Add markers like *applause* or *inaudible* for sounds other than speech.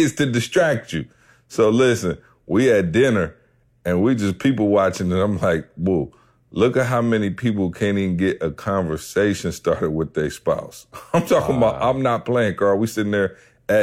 to distract you. So listen, we at dinner and we just people watching, and I'm like, whoa, look at how many people can't even get a conversation started with their spouse. *laughs* I'm talking about, ah. I'm not playing, Carl. We sitting there at